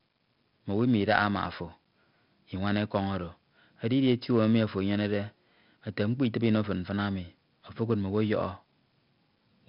mm’owu Imidaha ma ofo otu ke Idiok uwem oro ofo ekenyenede edi Idi eti uwem emi ofo enyenede, ete mkpo itibe Ino tin mfin emi, ofo okud mm’ owu ọyọhọ